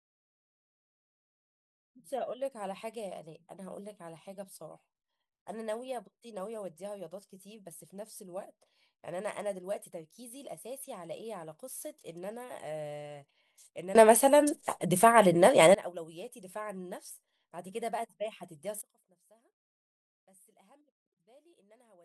بصي هقول لك على حاجة يا آلاء انا هقول لك على حاجة بصراحة انا ناويه بصي ناويه اوديها رياضات كتير بس في نفس الوقت يعني انا انا دلوقتي تركيزي الاساسي على ايه على قصه ان انا آه، ان انا مثلا دفاع عن النفس يعني انا اولوياتي دفاع عن النفس بعد كده بقى سباحه تديها ثقه في نفسها بس الاهم بالنسبه لي ان انا